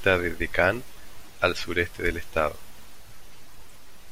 de Decán, al sureste del estado.